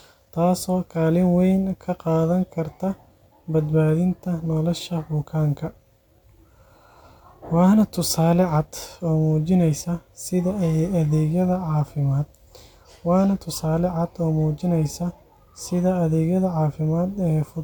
taasoo kaalin weyn ka qaadan karta badbaadinta nolosha bukaanka. Waana tusaale cad oo muujinaya sida adeegyada caafimaad ee